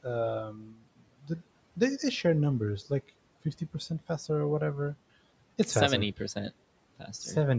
Um, the, they they share numbers like fifty percent faster or whatever. It's seventy percent faster. Seventy.